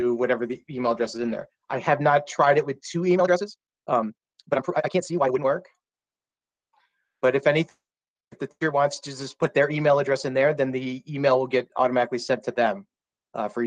to whatever the email address is in there. I have not tried it with two email addresses, um, but I'm pr- I, I, can't see why it wouldn't work. But if anything, if the tier wants to just put their email address in there, then the email will get automatically sent to them uh, for